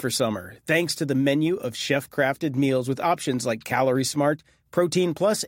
for summer, thanks to the menu of chef crafted meals with options like Calorie Smart, Protein Plus,